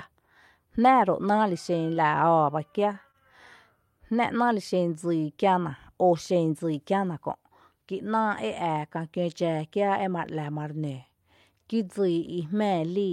jná jö ‘naa lixen la áá bá kiaa jná ‘naa lixen dsii kiana, o xen dsii kiana kö’ kí ‘náa e ää kää kiǿ dxⱥⱥ kiⱥⱥ mare ‘la mare nǿǿ kí dsíi i jmⱥⱥ líi